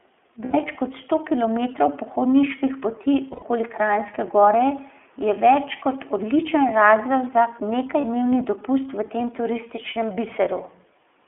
Več kot sto kilometrov pohodniških poti okoli Kranjske Gore je več kot odličen razlog za nekajdnevni dopust v tem turističnem biseru.